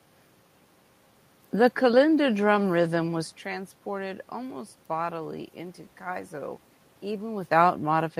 The kalinda drum rhythm was transported almost bodily into Kaiso even without